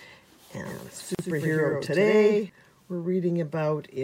And the superhero today we're reading about